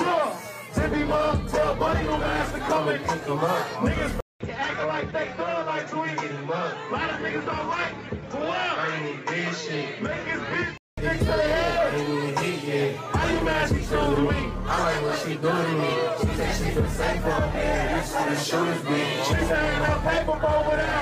zero. Tippy mom, tell buddy no mask to come and pick him up. Niggas fake, acting like they thug, like we get him up. A lot of niggas don't like Pull up. I ain't even did shit. Niggas bitch take dick to the head. I ain't even hit yet. How you mad she shooting to me? I like what she doing to me. She said she feel safe up here. That's how the shooters be. She said ain't no paper over there.